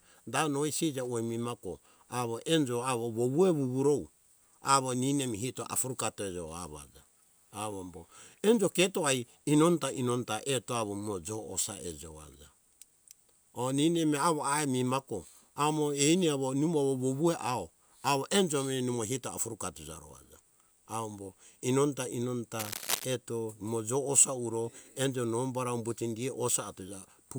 da noai sija ueh mimako no enjo awo vovue vuvuru awo ninemi hito afurekatoe jo aja avombo enjo ketoa inonota inonota atoa kijo ajaeto jo osa ejo ajao ninemi awo aeh mimako amo eni amo nimo wo vuvu au nimo enjo mi nimo hito afurukatuja ro aja awo embo inonota nimo eto indiro enjo amo eto indirou